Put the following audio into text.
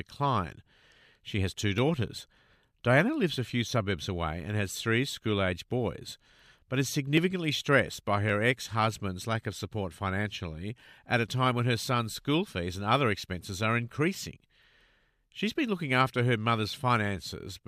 decline. She has two daughters. Diana lives a few suburbs away and has three school age boys, but is significantly stressed by her ex husband's lack of support financially at a time when her son's school fees and other expenses are increasing. She's been looking after her mother's finances,